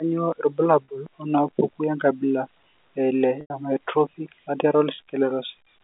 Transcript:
Kainyio irbulabul onaapuku enkabila eile eAmyotrophic lateral sclerosis?